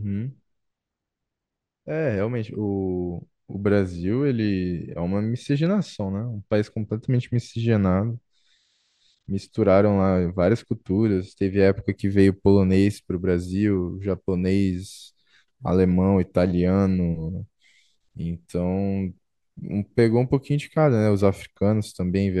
Uhum. É, realmente, o, o Brasil, ele é uma miscigenação, né? Um país completamente miscigenado. Misturaram lá várias culturas. Teve época que veio polonês para o Brasil, japonês, alemão, italiano, Então, um- pegou um pouquinho de cada, né? Os africanos também